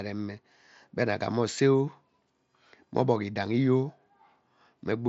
areme ebe anaghama osei oh mme ogbog idaiyo mme gba